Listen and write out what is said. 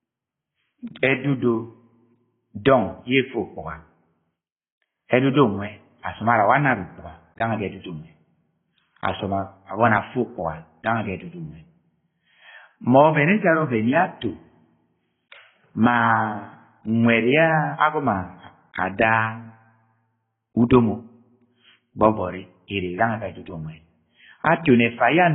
Ẹdudu dọng yẹ ẹfẹ ukpuga, ẹdudu nwe, asọm ara awa anara ukpuga gange ga ẹdudu nwe. Asọm ara abọni afẹ ukpuga gange ga ẹdudu nwẹ ma ọvẹvẹn ẹjara ọvẹn ye ato ma nwed ye agọmo ada udomo gbọgbọri ere, ere gange ga ẹdudu nwe. Atoni efa ye ana